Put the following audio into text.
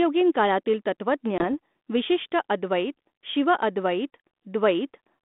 काळातील तत्वज्ञान विशिष्टअद्वैत शिवअद्वैत द्वैत